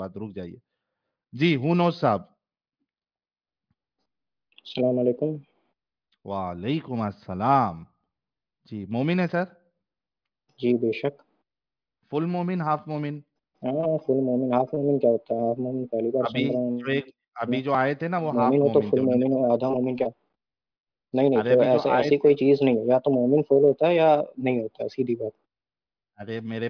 बाद रुक जाइए जी हु नोस साहब सलाम वालेकुम अस्सलाम जी मोमिन है सर जी बेशक फुल मोमिन हाफ मोमिन हाँ फुल मोमिन हाफ मोमिन क्या होता है हाफ मोमिन पहली बार अभी जो एक अभी जो आए थे ना वो हाफ तो मोमिन तो फुल मोमिन आधा मोमिन क्या नहीं नहीं तो, तो ऐसे ऐसी कोई चीज नहीं है या तो मोमिन फुल होता है या नहीं होता सीधी बात अरे मेरे